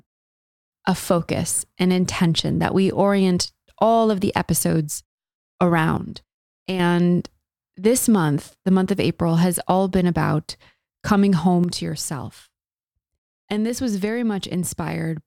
a focus, an intention that we orient all of the episodes around. And this month, the month of April, has all been about coming home to yourself and this was very much inspired